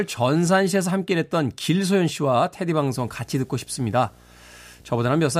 전산시에서 함께 했던 길소연 씨와 테디 방송 같이 듣고 싶습니다. 저보다는 몇 살